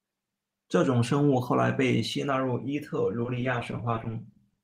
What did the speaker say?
这种生物后来被吸纳入伊特鲁里亚神话中。